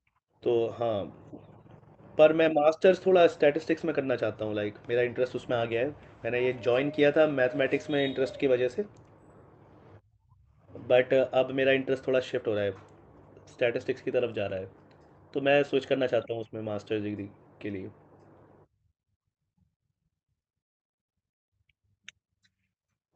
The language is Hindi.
तो हाँ पर मैं मास्टर्स थोड़ा स्टैटिस्टिक्स में करना चाहता हूँ लाइक मेरा इंटरेस्ट उसमें आ गया है मैंने ये ज्वाइन किया था मैथमेटिक्स में इंटरेस्ट की वजह से बट अब मेरा इंटरेस्ट थोड़ा शिफ्ट हो रहा है स्टैटिस्टिक्स की तरफ जा रहा है तो मैं स्विच करना चाहता हूँ उसमें मास्टर्स डिग्री के लिए